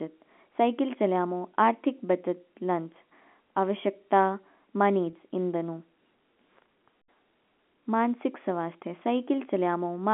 बचत, साइकिल चलयामु आर्थिक बचत लांच, आवश्यकता मानीच ईंधन उ। मानसिक स्वास्थ्य, साइकिल चलयामु